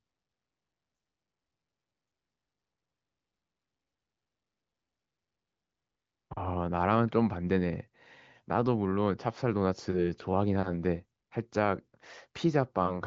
아, 나랑은 좀 반대네. 나도 물론 찹쌀 도넛 좋아하긴 하는데 살짝 피자빵